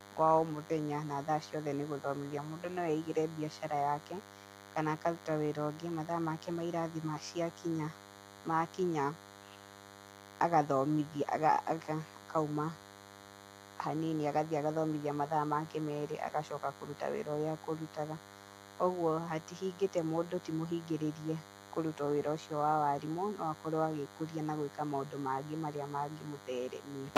wa o mũthenya na thaa ciake ciothe nĩ gũthomithia. Mũndũ no eigĩre mbiacara yake, kana akaruta wĩra ũngĩ. Mathaa make ma irathi ciakinya makinya agathomithia, akauma hanini agathiĩ agathomithia mathaa make merĩ agacoka kũruta wĩra ũrĩa akũrutaga. Kogwo hatihingĩte, mũndũ ti mũhingĩrĩrie kũruta o wĩra ũcio wa warimu. No akorwo agĩkũria na gwĩka maũndũ mangĩ marĩa mangĩmũtheremia.